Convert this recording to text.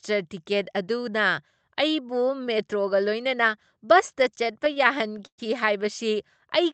ticket ꯑꯗꯨꯅ ꯑꯩꯕꯨ ꯃꯦꯇ꯭ꯔꯣꯒ ꯂꯣꯏꯅꯅ ꯕꯁꯇ ꯆꯠꯄ ꯌꯥꯍꯟꯈꯤ ꯍꯥꯏꯕꯁꯤ ꯑꯩ